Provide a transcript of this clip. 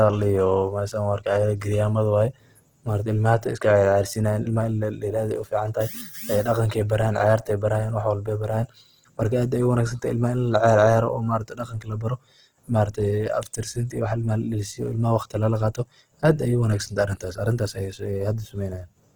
arkayo waa ciyal iyo cidaha Giriyamada waye ,cilmaha ayey iska ciyarsinayan ,Cilmaha ini lala dhelo aad ayey u fican tahay ,daqanka ay barayan, ciyarta ay barayan , ,marka aad bey u wanag santahay cilmaha ini lala ciyaro oo daqanka labaro , marka abtirsigoda iyo waxas ini labaro aad ayey u wanagsantahay arintas ayey hada sumeynayan.